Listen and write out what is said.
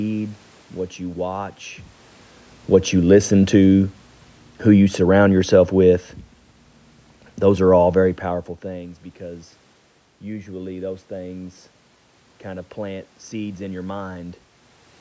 read, what you watch, what you listen to, who you surround yourself with, those are all very powerful things because usually those things kind of plant seeds in your mind